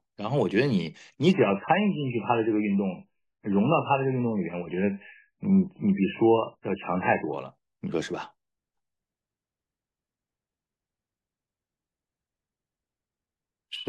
然后我觉得你你只要参与进去他的这个运动。融到他的这个运动里边，我觉得你你比说要强太多了，你说是吧？是